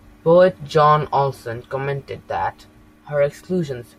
Poet John Olson commented that "her exclusions